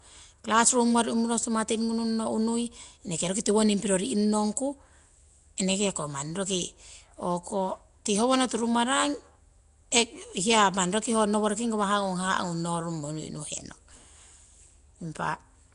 Classroom govi uuro eneke sumatin gunuiyo unui tiwoning piro rinonongku eneke ko. Manni roki tihowono turumarang hia manni rokiho nowo roki nawahgung nonung mo unu unu henong. Impah